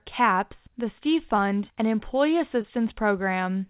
CAPS, the Steve Fund, and Employee Assistance Program.